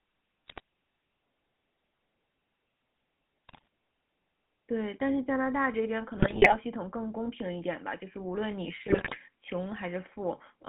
对，但是加拿大这边可能医疗系统更公平一点吧，就是无论你是穷还是富，